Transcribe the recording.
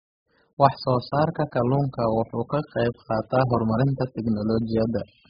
Wax-soo-saarka kalluunku wuxuu ka qaybqaataa horumarinta tignoolajiyada.